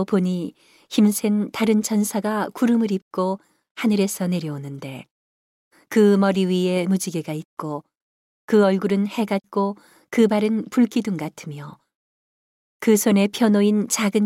보니 힘센 다른 천사가 구름을 입고 하늘에서 내려오는데 그 머리 위에 무지개가 있고 그 얼굴은 해 같고 그 발은 불기둥 같으며 그 손에 펴놓인 작은